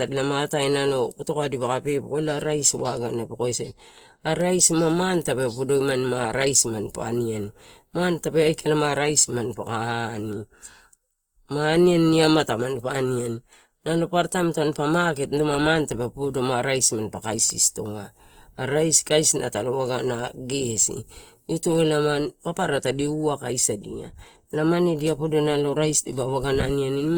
tadi lama atae nalo, koteka dipa ka pepeko elae raisi wagana pepekoiasadia. Are raisi ma mane tape podoimani ma raisi manpa aniani, ma aniani amata manpa aniani nalo paparataim tampa maket numa mane tape podo ma raisi manpa kaisi, stoai, are raisi kaisina talo wagana gesi. Ito papara tadi waka sadi elae nanedia podoi nalo raisi dipa wagana aniani, nimani